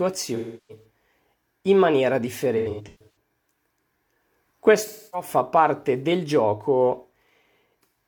situazioni in maniera differente. Questo fa parte del gioco